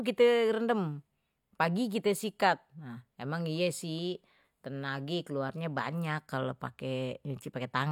kita rendam pagi kita sikat emang iya sih tenage keluarnye banyak kalo nyuci pake pakai